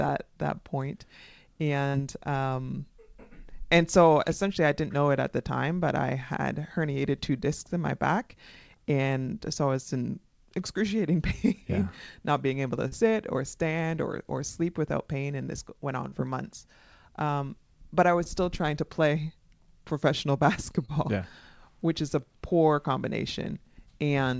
that that point, and um, and so essentially, I didn't know it at the time, but I had herniated two discs in my back, and so I was in excruciating pain, yeah. not being able to sit or stand or, or sleep without pain. And this went on for months. Um, but I was still trying to play professional basketball, yeah. which is a poor combination. And,